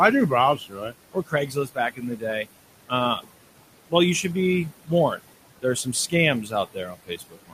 I do browse through it. Or Craigslist back in the day. Uh, well, you should be warned. There are some scams out there on Facebook Marketplace.